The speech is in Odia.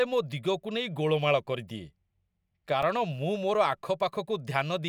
ମୋ ଦିଗକୁ ନେଇ ଗୋଳମାଳ କରିଦିଏ, କାରଣ ମୁଁ ମୋର ଆଖପାଖକୁ ଧ୍ୟାନ